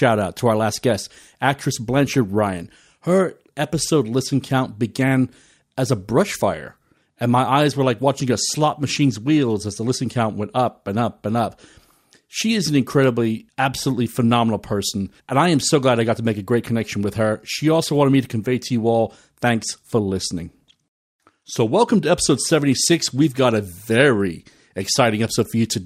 shout out to our last guest, actress Blanchard Ryan. Her episode listen count began as a brush fire, and my eyes were like watching a slot machine's wheels as the listen count went up and up and up. She is an incredibly, absolutely phenomenal person, and I am so glad I got to make a great connection with her. She also wanted me to convey to you all thanks for listening. So, welcome to episode 76. We've got a very exciting episode for you